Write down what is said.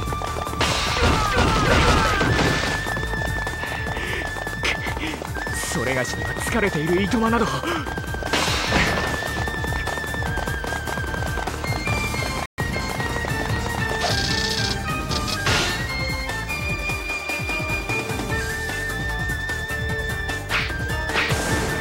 それがしには疲れているいとまなど